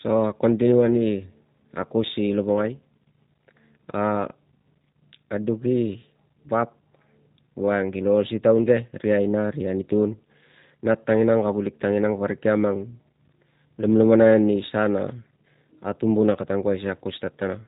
So continue ani akus i lovongai a aduk i vap voiang kilo ol si taun ke ri aina ri ani tun nat tanginang kavulik tanginang parik ki amang lomlomonai ni sa a tumbuna kata angkuai si akus ta tana